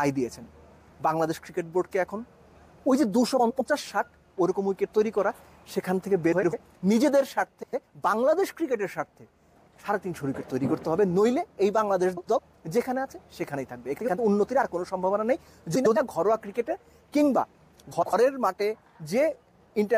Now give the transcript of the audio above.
দায় দিয়েছেন বাংলাদেশ ক্রিকেট বোর্ডকে এখন ওই যে দুশো পঞ্চাশ ষাট ওরকম উইকেট তৈরি করা সেখান থেকে বের হয়ে নিজেদের স্বার্থে বাংলাদেশ ক্রিকেটের স্বার্থে সাড়ে তিনশো উইকেট তৈরি করতে হবে নইলে এই বাংলাদেশ দল যেখানে আছে সেখানেই থাকবে এখান থেকে উন্নতির আর কোনো সম্ভাবনা নেই যদি না ঘরোয়া ক্রিকেটে কিংবা ঘরের মাঠে যে